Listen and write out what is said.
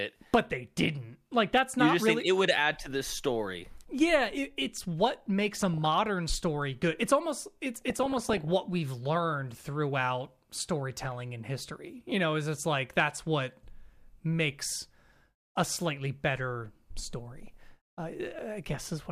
but they didn't. Like that's not really. it would add to the story. Yeah, it, it's what makes a modern story good. It's almost it's it's almost like what we've learned throughout storytelling in history. You know, is it's like that's what makes a slightly better story. Uh, I guess is